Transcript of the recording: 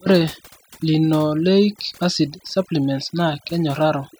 ore Linoleic acid supplements naa kenyoraro.